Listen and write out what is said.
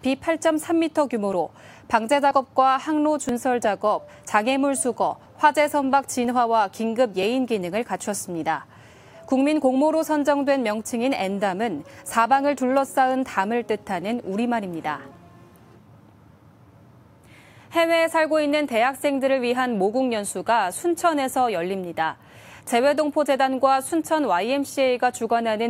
8.3m 규모로 방제 작업과 항로 준설 작업, 장애물 수거, 화재 선박 진화와 긴급 예인 기능을 갖췄습니다. 국민 공모로 선정된 명칭인 엔담은 사방을 둘러싸은 담을 뜻하는 우리말입니다. 해외에 살고 있는 대학생들을 위한 모국 연수가 순천에서 열립니다. 재외동포재단과 순천 YMCA가 주관하는